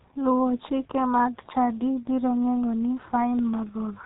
Luwo chike mag chadi biro geng'oni fain mathoth.